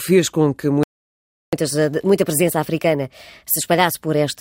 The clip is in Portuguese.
fez com que muitas, muita presença africana se espalhasse por estas,